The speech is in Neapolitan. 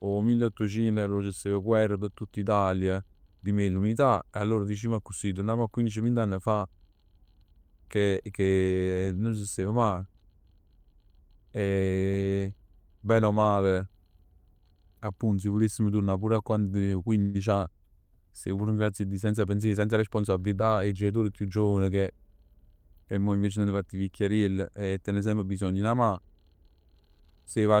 'o milleottucient arò c' stev guerr p' tutta Italia, p' l'unità. E allora dici accussì, turnamm a quindici, vint'anni fa che che nun s' stev mal e bene o male appunto si vulessimo turnà a quann tenev quinnic'ann s' stev pur n'grazia 'e Dij e senza pensier e senza responsabilità e 'e genitori erano chiù giovani che mo s'anno fatto viecchiariell e tenen bisogno 'e 'na mano. Stev 'a